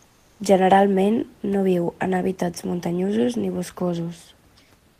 Generalment no viu en hàbitats muntanyosos ni boscosos.